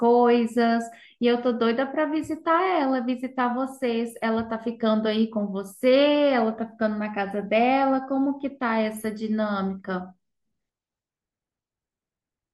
coisas. E eu tô doida para visitar ela, visitar vocês. Ela tá ficando aí com você? Ela tá ficando na casa dela? Como que tá essa dinâmica?